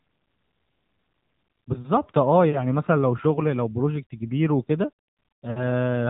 بالظبط اه يعني مثلا لو شغل لو بروجكت كبير وكده آه